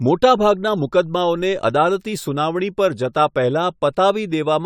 મોટા ભાગના મુકદ્દમાઓને અદાલતી સુનાવણી પર જતા પહેલા પતાવી દેવામાં